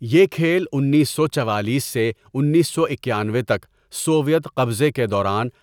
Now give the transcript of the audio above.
یہ کھیل انیس سو چوالیس سے انیس سو اکانوے تک سوویت قبضے کے دوران